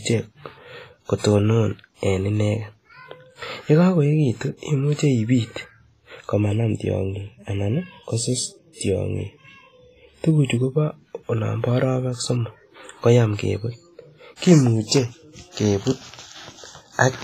kotonon en inegen. Ye kakoekitu iuche ipit ko manam tiang'ik anan kosus tiang'ik. Tuguchu kopa olan pa arawek somok koyam keput. Kimuche keput ak